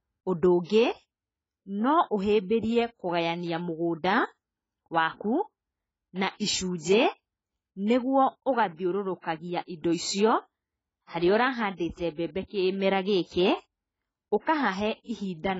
ũndũ ũngĩ noũhĩbĩrie kũgayania mũgũnda waku na icujĩ nĩguo ũgathiũrũrũka indo icio harĩa ũrahandĩte mbembe kĩmera gĩkĩ ũkahahe ihinda